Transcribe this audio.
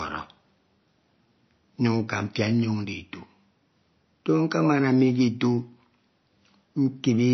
nnyun nka mfiak nyon ndi itu. tono nkemama mi kitu nkip